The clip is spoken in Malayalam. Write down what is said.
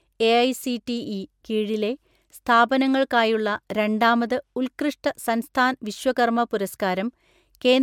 എഐസിടിഇ കീഴിലെ സ്ഥാപനങ്ങൾക്കായുള്ള രണ്ടാമത് ഉത്കൃഷ്ട സൻസ്ഥാൻ വിശ്വകർമ്മ പുരസ്കാരം കേന്ദ്ര